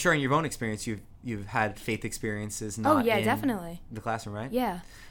sure in your own experience, you've you've had faith experiences. Oh, not oh yeah, definitely. The classroom, right? Yeah.